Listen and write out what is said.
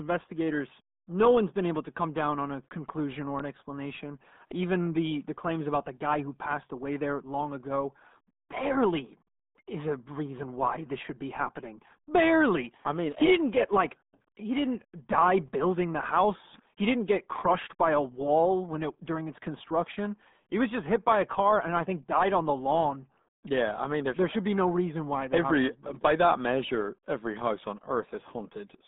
investigators. No one's been able to come down on a conclusion or an explanation. Even the the claims about the guy who passed away there long ago barely is a reason why this should be happening. Barely. I mean, he it, didn't get like he didn't die building the house. He didn't get crushed by a wall when it during its construction. He was just hit by a car and I think died on the lawn. Yeah, I mean, if there should be no reason why every by that measure, every house on Earth is haunted.